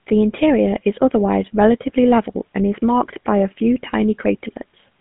The interior is otherwise relatively level and is marked by a few tiny craterlets.